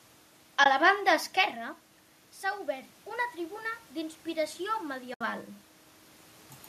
la banda esquerra s'ha obert una tribuna d'inspiració medieval.